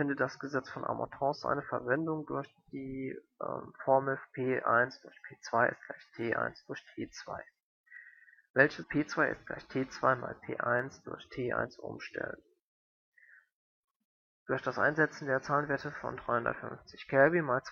findet das Gesetz von Amortance eine Verwendung durch die ähm, Formel P1 durch P2 ist gleich T1 durch T2, welches P2 ist gleich T2 mal P1 durch T1 umstellen. Durch das Einsetzen der Zahlenwerte von 350 Kelvin mal